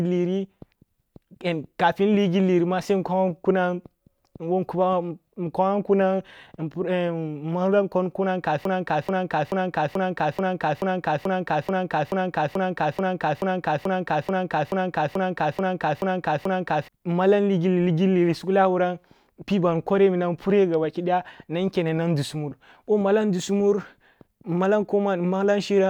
gilliri ka fin nli gilliri sal nkwoam kunam wo nkunam nmalam kwong kunan kafinan mmalam gilliri, gilliri sugle a wuram peeban kwore minam pure gaba ki daya nan kyene nan dussu mur ъo nmalam dussu mur, nmalam koman nmalan shiram,